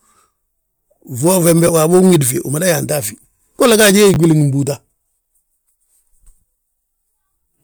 fwoo fembe waabo uwidi fi umada yaanta a fi, golla gaaj ge gí gwili gbúuta,